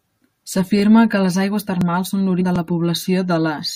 S'afirma que les aigües termals són l'origen de la població de Les.